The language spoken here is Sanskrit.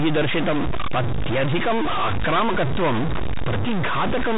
दर्शितम् अत्यधिकम् आक्रामकत्वं प्रतिघातकं